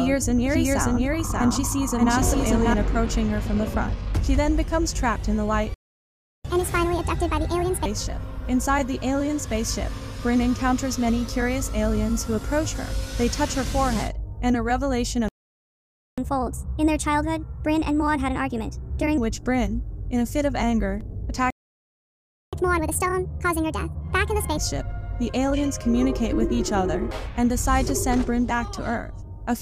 road, she hears an eerie sound, and she sees a massive alien approaching her from the front. She then becomes trapped in the light and is finally abducted by the alien spaceship. Inside the alien spaceship, Bryn encounters many curious aliens who approach her. They touch her forehead, and a revelation unfolds. In their childhood, Bryn and Maud had an argument, during which Bryn, in a fit of anger, attacked Maud with a stone, causing her death. Back in the spaceship, the aliens communicate with each other and decide to send Bryn back to Earth. A